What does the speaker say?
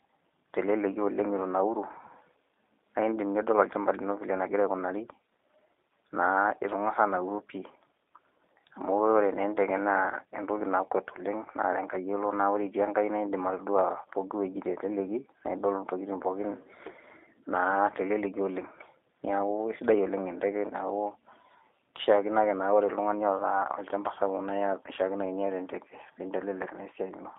te leleki oleng itu inaauru naa idim nidol olchamba lino enekira aikunari naa itu ingas anauru pi amu ore naa enteke naa entoki nakwet oleng naa te nkai elo naa wore te nkai indim atodua pooki wueji te leleki naa idol intokitin pooki naa teleleki oleng neaku isidai enteke neaku kishakino ake ore oltungani oota olchamba sapuk naa kishakino ake niata enteke pee itelelek esiai ino.